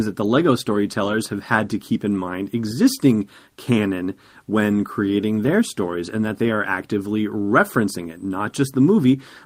that the Lego storytellers have had to keep in mind existing canon when creating their stories and that they are actively referencing it, not just the movie,